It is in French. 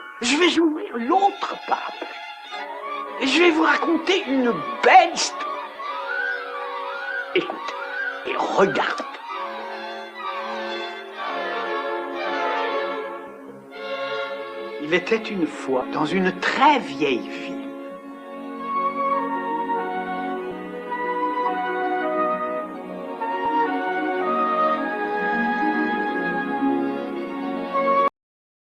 je vais jouer l'autre pape. Et je vais vous raconter une belle histoire. Écoutez et regarde. Il était une fois dans une très vieille ville